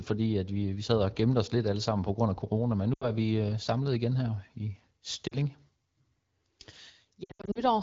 fordi at vi, vi sad og gemte os lidt alle sammen på grund af corona, men nu vi øh, samlet igen her i Stilling. Ja, godt nytår,